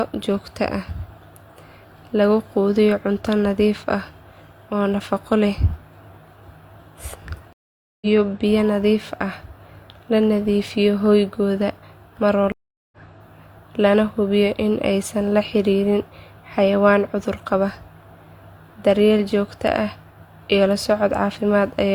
joogto ah, la quudiyo cunto nadiif ah oo nafaqo leh, siiyo biyo nadiif ah, la nadiifiyo hoygooda mar walba, lana hubiyo in aysan la xiriirin xayawaan cudur qaba. Daryeel joogto ah iyo la socod caafimaad ayaa